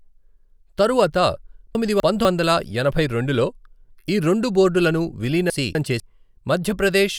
తరువాత, పంతొమ్మిది వందల ఎనభై రెండులో, ఈ రెండు బోర్డులను విలీనం చేసి మధ్యప్రదేశ్